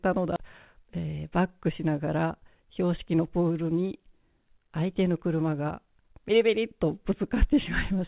たのだえー、バックしながら標識のポールに相手の車がビリビリとぶつかってしまいまし